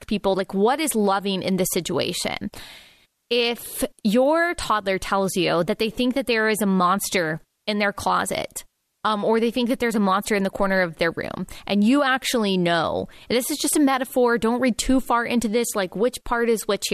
people like what is loving in this situation? If your toddler tells you that they think that there is a monster in their closet, um, or they think that there's a monster in the corner of their room, and you actually know, this is just a metaphor. Don't read too far into this, like which part is which